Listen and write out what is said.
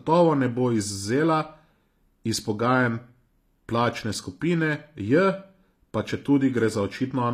Zagotovo ne bo izvzela iz pogajanj plačne skupine J, pa četudi gre za očitno